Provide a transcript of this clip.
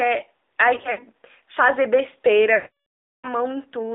quer, aí quer fazer besteira, mão em tudo,